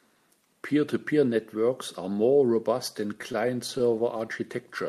Peer-to-peer networks are more robust than client-server architectures.